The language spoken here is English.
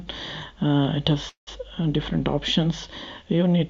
uh, it has uh, different options you need